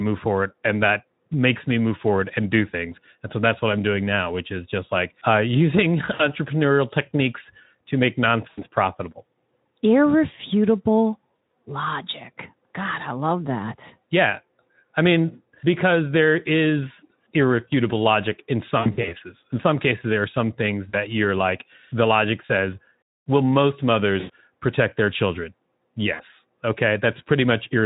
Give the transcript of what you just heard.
move forward and that makes me move forward and do things. And so that's what I'm doing now, which is just like uh, using entrepreneurial techniques to make nonsense profitable. Irrefutable logic. God, I love that. Yeah. I mean, because there is irrefutable logic in some cases. In some cases, there are some things that you're like, the logic says, will most mothers protect their children? Yes. Okay. That's pretty much